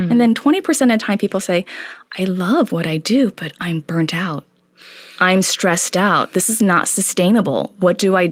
Mm-hmm. And then 20% of the time, people say, I love what I do, but I'm burnt out. I'm stressed out. This is not sustainable. What do I